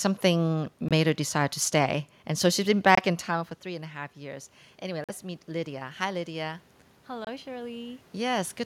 something made her decide to stay. And so she's been back in town for three and a half years. Anyway, let's meet Lydia. Hi, Lydia. Hello, Shirley. Yes, good